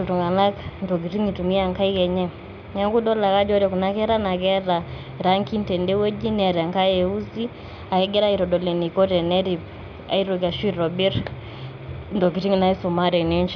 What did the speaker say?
iltunganak ntokitin eitumia nkaik enye niaku idol ake ajo ore kuna kera naa keeta irangin ten`de wueji neeta enkae e uzi naa kegirae aitodol eniko teneri`p aitoki ashu itobir ntokitin naisumare ninche.